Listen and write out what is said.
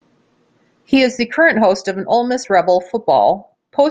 He is the current host of an Ole Miss Rebel football